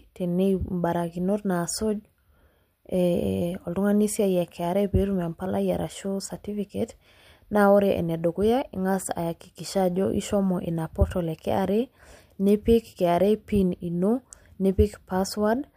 teneyiou imbarakinot naasuj, eh oltungani esiai e kra pee etum empalai arashu certificate, naa wore enedukuya, ingas ayakikisha ajo ishomo ina portal ee kra nipik kra pin ino, nipik password,